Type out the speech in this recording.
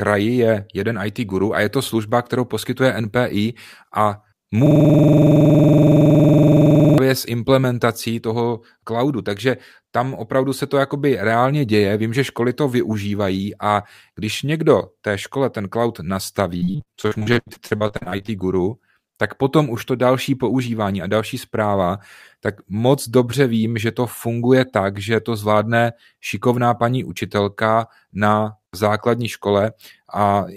kraji je jeden IT guru a je to služba, kterou poskytuje NPI a může právě s implementací toho cloudu. Takže tam opravdu se to jakoby reálně děje. Vím, že školy to využívají a když někdo té škole ten cloud nastaví, což může být třeba ten IT guru, tak potom už to další používání a další zpráva, tak moc dobře vím, že to funguje tak, že to zvládne šikovná paní učitelka na základní škole a